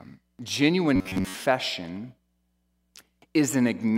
Um, genuine confession is an